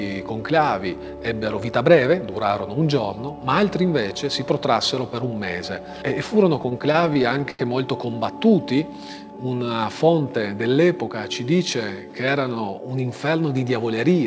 conclavi ebbero vita breve, durarono un giorno, ma altri invece si protrassero per un mese e furono conclavi anche molto combattuti una fonte dell'epoca ci dice che erano un inferno di diavolerie